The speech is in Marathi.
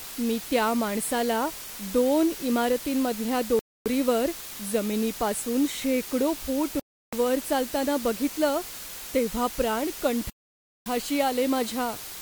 मी त्या माणसाला दोन इमारतींमधल्या दोरीवर जमिनीपासून शेकडो फूट वर चालताना बघितलं तेव्हा प्राण कंठाशी आले माझ्या.